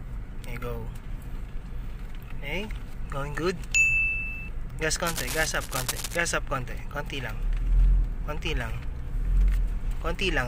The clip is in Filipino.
There eh, you go. Okay? Eh, going good? Gas konti. Gas up konti. Gas up konti. Konti lang. Konti lang. Konti lang.